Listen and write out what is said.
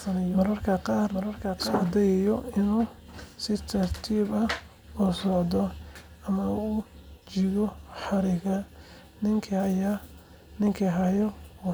dhaqaaqeysa, mararka qaarna isku deyeysa inay si tartiib ah u socoto ama u jiido xarigga. Ninkii haya